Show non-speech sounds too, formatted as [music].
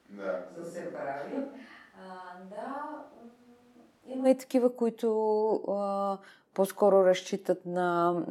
да, да се сигурно. прави. [laughs] А, да, м- има и такива, които а, по-скоро разчитат на,